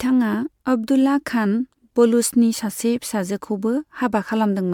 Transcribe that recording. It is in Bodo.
बिथाङा अब्दुल्ला खान बलुचनि सासे फिसाजोखौबो हाबा खालामदोंमोन।